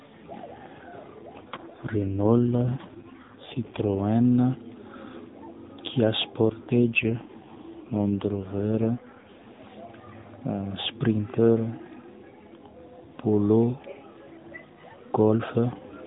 Renault, Citroen, Kia sportage, land rover, sprinter, polo, golf,